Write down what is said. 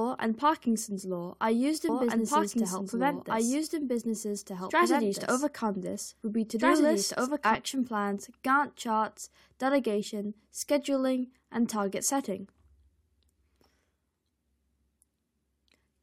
and Parkinson's law are used in businesses to help prevent this. Strategies to overcome this would be to do lists, action plans, Gantt charts, delegation, scheduling, and target setting.